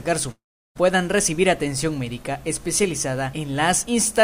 sacar su puedan recibir atención médica especializada en las